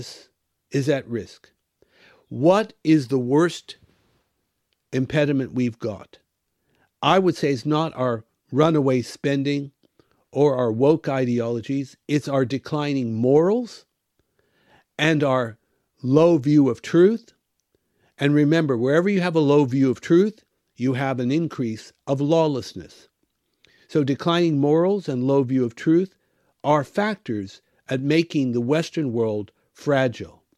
this is at risk. What is the worst impediment we've got? I would say it's not our runaway spending or our woke ideologies, it's our declining morals and our low view of truth. And remember, wherever you have a low view of truth, you have an increase of lawlessness. So, declining morals and low view of truth are factors at making the Western world fragile.